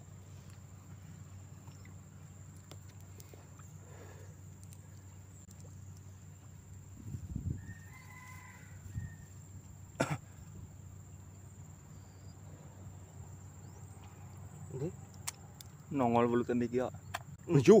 nongol mulute nih ya, lucu